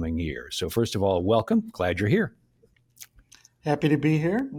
years. So, first of all, welcome. Glad you're here. Happy to be here.